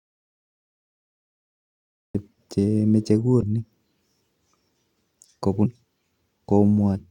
kandoik komwochi